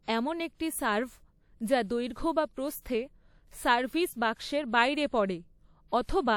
এমন একটি সার্ভ যা দৈর্ঘ্য বা প্রস্থে সার্ভিস বাক্সের বাইরে পড়ে অথবা